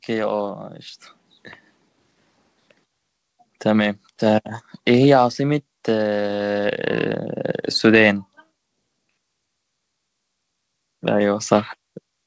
تركيا اه قشطة تمام طب إيه هي عاصمة آه، آه، السودان؟ أيوه صح